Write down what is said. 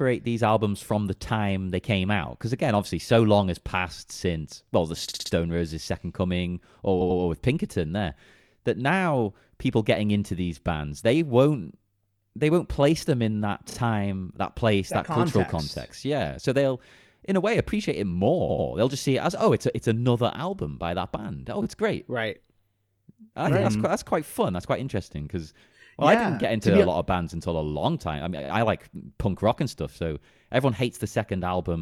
these albums from the time they came out because again obviously so long has passed since well the Stone Roses Second Coming or, or with Pinkerton there that now people getting into these bands they won't they won't place them in that time that place that, that context. cultural context yeah so they'll in a way, appreciate it more. They'll just see it as, oh, it's a, it's another album by that band. Oh, it's great. Right. I think right. that's that's quite fun. That's quite interesting because well, yeah. I didn't get into a, a lot of bands until a long time. I mean, I like punk rock and stuff, so everyone hates the second album